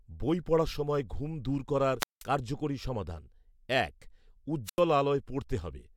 বই পড়ার সময় ঘুম দূর করার কার্যকারী সমাধান, এক, উজ্জ্বল আলোয় পড়তে হবে